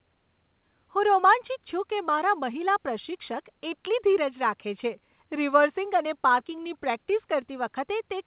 હું રોમાંચિત છું કે મારાં મહિલા પ્રશિક્ષક એટલી ધીરજ રાખે છે, રિવર્સિંગ અને પાર્કિંગની પ્રેક્ટિસ કરતી વખતે તે